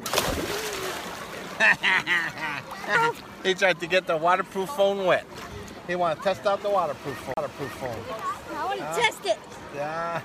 he tried to get the waterproof phone wet. He want to test out the waterproof phone. I want to uh, test it.